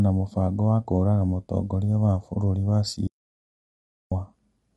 na mũbango wa kũũraga mũtongoria wa bururi wa Syria